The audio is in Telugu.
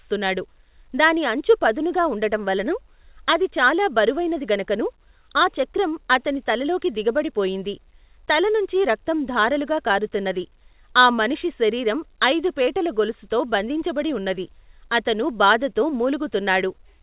మోస్తున్నాడు, దాని అంచు పదునుగా ఉండటంవల్లనూ, అది చాలా బరువైనది గనుకనూ, ఆ చక్రం అతని తలలోకి దిగబడి పోయింది. తల నుంచి రక్తం ధారలుగా కారుతున్నది. ఆ మనిషి శరీరం అయిదు పేటల గొలుసుతో బంధించబడి ఉన్నది. అతను భాధతో మూలుగుతున్నాడు.